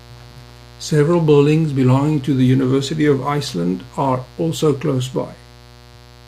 Several buildings belonging to the University of Iceland are also close by.